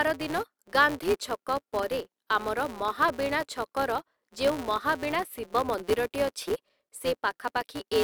ଦିନ ଗାନ୍ଧୀ ଛକ ପରେ, ଆମର ମହାବୀଣା ଛକର ଯେଉଁ ମହାବୀଣା ଶିବ ମନ୍ଦିରଟି ଅଛି, ସେ ପାଖାପାଖି